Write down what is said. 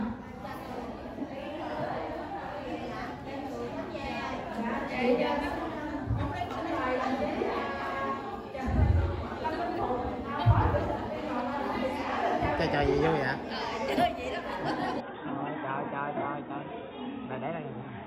để đây